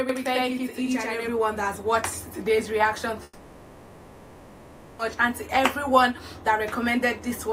big thank you to each and everyone that's watched today's reaction much and to everyone that recommended this